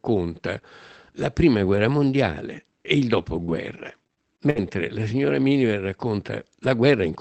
racconta la prima guerra mondiale e il dopoguerra, mentre la signora Miniver racconta la guerra in